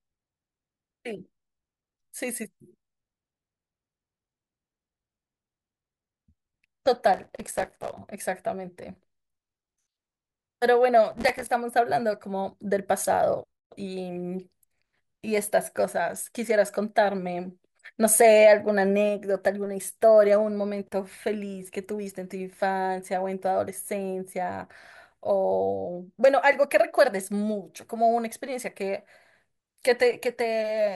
Sí, sí, sí, total, exacto, exactamente. Pero bueno, ya que estamos hablando como del pasado y y estas cosas. ¿Quisieras contarme, no sé, alguna anécdota, alguna historia, un momento feliz que tuviste en tu infancia o en tu adolescencia? O, bueno, algo que recuerdes mucho, como una experiencia que, que te, que te,